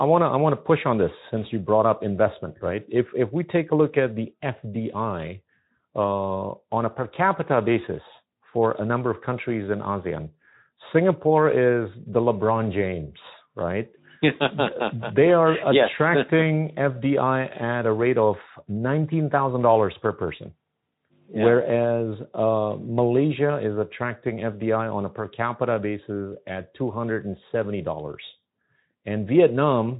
want to I want to push on this since you brought up investment, right? If if we take a look at the FDI uh, on a per capita basis for a number of countries in ASEAN, Singapore is the LeBron James, right? they are attracting FDI at a rate of nineteen thousand dollars per person, yeah. whereas uh, Malaysia is attracting FDI on a per capita basis at two hundred and seventy dollars. And Vietnam